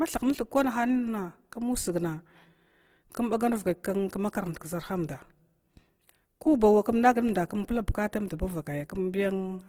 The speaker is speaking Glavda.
mathuknathug kwanahanina kum usgna kumbaga makarant kʒarhamda, kobanwa kmnag nmda kmpla bukatamd bamuvaka